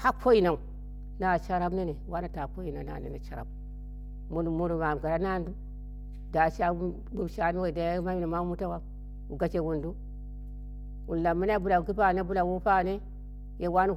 ta koinau, na sharap nene wano la ko ina na nene sharap mondin muru mami koro nanidu da shau duk shani woi mataway wu gashewundu wun lab minai bilawun gipe ane bila wun wupe ane ge wani